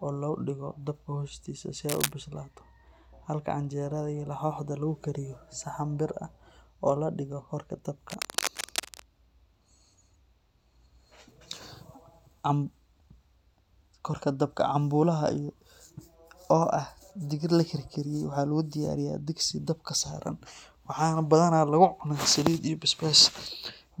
oo lagu dhigo dabka hoostiisa si ay u bislaato, halka canjeerada iyo laxooxda lagu kariyo saxan bir ah oo la dhigo korka dabka. Cambuulaha oo ah digir la karkariyey waxa lagu diyaariyaa digsi dabka saaran, waxaana badanaa lagu cunaa saliid iyo basbaas.